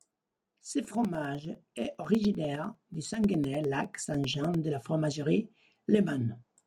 Ce fromage est originaire du Saguenay–Lac-Saint-Jean de la fromagerie Lehmann.